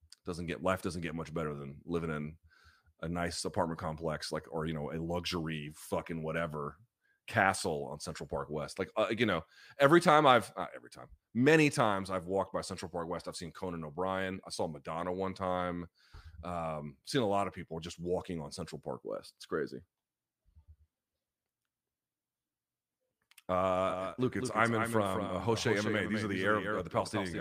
Doesn't get life doesn't get much better than living in a nice apartment complex like or you know a luxury fucking whatever castle on Central Park West. Like uh, you know, every time I've uh, every time many times I've walked by Central Park West, I've seen Conan O'Brien. I saw Madonna one time. Um, seen a lot of people just walking on Central Park West. It's crazy. Uh, Luke, it's Iman from uh, Hoshe MMA. These are the Arab, uh, the Palestinian